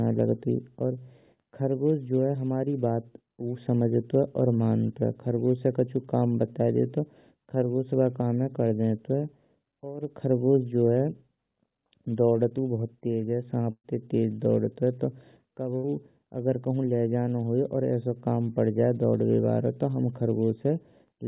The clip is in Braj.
नये लागतुयी और खरगोश जो है हमरी बात समझतुये। और मंतुये खरगोशे कछु काम बातेएदो तो खरगोश बा कामे कर देइन्तुये और खरगोश जो है धौडतु बहूत तेज है साँप तै तेज दौड़तउए। तो कबौ कहु ले जानो होये तो हम खरगोशे